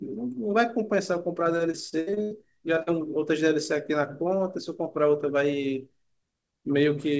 não não vai compensar eu comprar DLC, já tem outras DLC aqui na conta, se eu comprar outra vai meio